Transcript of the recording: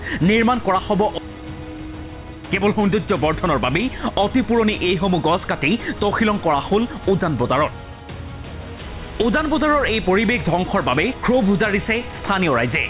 নিৰ্মাণ কৰা হ'ব কেৱল সৌন্দৰ্য বৰ্ধনৰ বাবেই অতি পুৰণি এইসমূহ গছ কাটি তহশিলং কৰা হ'ল উজান বজাৰত উজান বজাৰৰ এই পৰিৱেশ ধ্বংসৰ বাবে ক্ষোভ উজাৰিছে স্থানীয় ৰাইজে